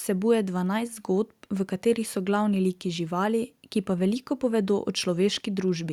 vsebuje dvanajst zgodb, v katerih so glavni liki živali, ki pa veliko povedo o človeški družbi.